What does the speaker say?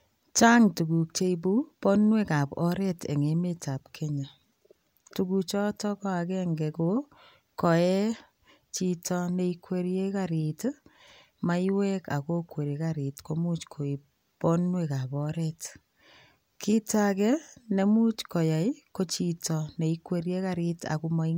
Chang tuguk cheibu bonwekab oret eng emetab Kenya. Tuguchoto ko agenge ko koe chito ne ikwerie karit ii maiywek ak kokweri karit komuch koip bonwekab oret. Kit age ne much koyai ko chito ne ikwerie karit ago